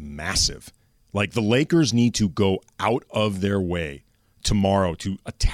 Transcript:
massive. Like the Lakers need to go out of their way tomorrow to attack